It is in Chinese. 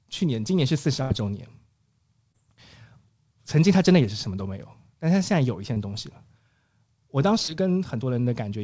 去年、今年是四十二周年。曾经他真的也是什么都没有，但他现在有一些东西了。我当时跟很多人的感觉